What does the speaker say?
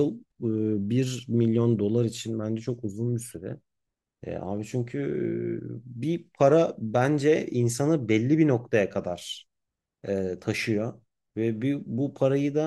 e, 1 milyon dolar için bence çok uzun bir süre. E, abi çünkü e, bir para bence insanı belli bir noktaya kadar e, taşıyor ve bir, bu parayı